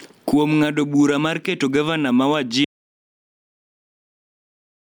kuom ng�ado bura mar keto Gavana ma Wajir